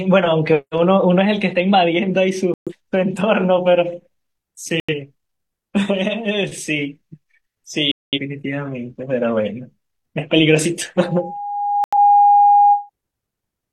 Bueno, aunque uno, uno es el que está invadiendo ahí su, su entorno, pero sí, sí, sí, definitivamente, pero bueno, es peligrosito.